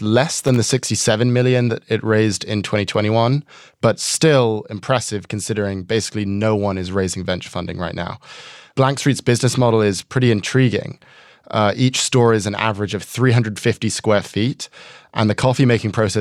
less than the 67 million that it raised in 2021, but still impressive considering basically no one is raising venture funding right now. Blank Street's business model is pretty intriguing. Uh, each store is an average of 350 square feet, and the coffee making process